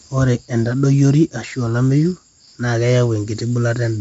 ore entadoyiori arashu olameyu naa keyau enkiti bulata